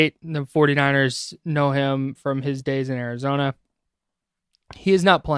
the 49ers know him from his days in Arizona. He is not playing.